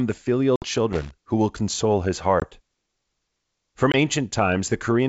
the filial children who will console his heart. From ancient times, the Korean